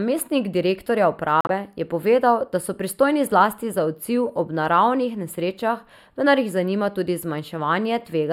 namestnik direktorja uprave, je povedal, da so pristojni zlasti za odziv ob naravnih nesrečah, vendar jih zanima tudi zmanjševanje tveganj